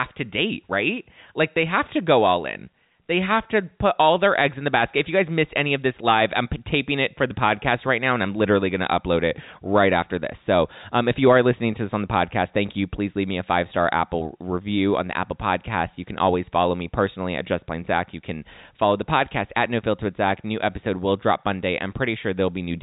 to date, right? Like they have to go all in. They have to put all their eggs in the basket. If you guys missed any of this live, I'm taping it for the podcast right now, and I'm literally going to upload it right after this. So um, if you are listening to this on the podcast, thank you. Please leave me a five star Apple review on the Apple Podcast. You can always follow me personally at Just Plain Zack. You can follow the podcast at No Filter with Zack. New episode will drop Monday. I'm pretty sure there'll be new